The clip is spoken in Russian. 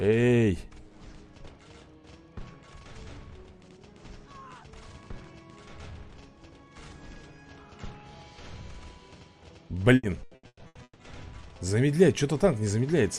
Эй! Блин. Замедляет. Что-то танк не замедляется,